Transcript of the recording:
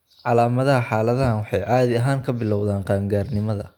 Calaamadaha xaaladdan waxay caadi ahaan ka bilowdaan qaangaarnimada.